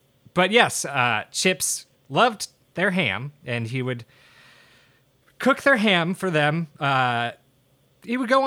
but yes, uh, Chips loved their ham, and he would cook their ham for them. Uh, he would go